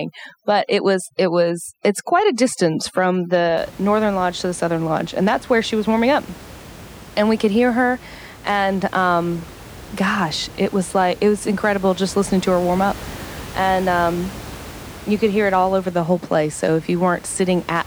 but it was it was it's quite a distance from the Northern Lodge to the Southern Lodge and that's where she was warming up. And we could hear her and um gosh, it was like it was incredible just listening to her warm up. And um you could hear it all over the whole place. So if you weren't sitting at,